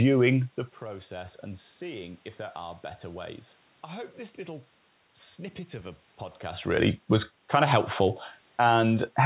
reviewing the process and seeing if there are better ways. I hope this little snippet of a podcast really was kind of helpful and